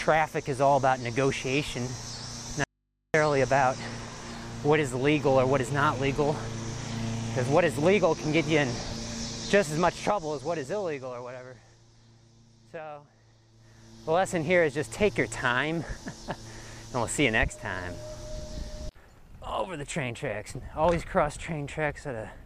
traffic is all about negotiation, not necessarily about what is legal or what is not legal. Because what is legal can get you in just as much trouble as what is illegal or whatever. So the lesson here is just take your time and we'll see you next time. Over the train tracks, and always cross train tracks at a